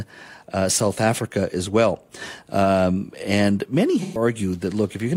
uh, South Africa as well. Um, and many argued that look, if you're